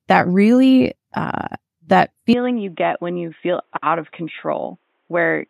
that really, uh, that feeling you get when you feel out of control, where